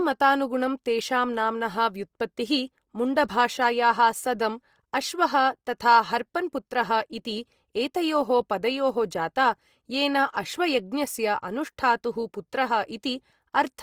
मतानुगुगुणं तेषां नाम्नः व्युत्पत्तिः, मुण्डभाषायाः सदम् अश्वः तथा हर्पन् पुत्रः इति एतयोः पदयोः जाता, येन अश्वयज्ञस्य अनुष्ठातुः पुत्रः इति अर्थः